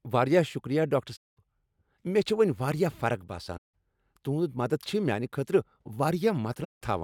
واریاہ شکریہ، ڈاکٹر مےٚ چھےٚ وۄنۍ واریاہ فرق باسان۔ تہند مدد چھ میانہ خٲطرٕ واریاہ مطلب تھاوان۔